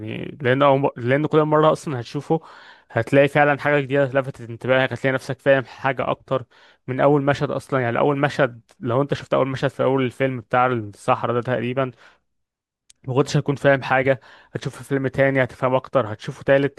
يعني لان أو... لان كل مره اصلا هتشوفه هتلاقي فعلا حاجه جديده لفتت انتباهك هتلاقي نفسك فاهم حاجه اكتر من اول مشهد اصلا يعني اول مشهد لو انت شفت اول مشهد في اول الفيلم بتاع الصحراء ده تقريبا ما كنتش هتكون فاهم حاجه هتشوف في فيلم تاني هتفهم اكتر هتشوفه تالت